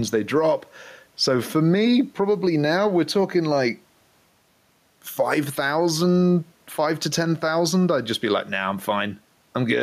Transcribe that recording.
they drop. So for me, probably now we're talking like five thousand, five to ten thousand. I'd just be like, now nah, I'm fine, I'm good.